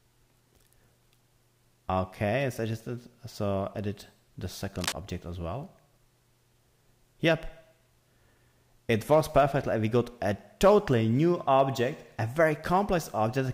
Okay, it's adjusted, so edit the second object as well. Yep, it works perfectly we got a totally new object, a very complex object that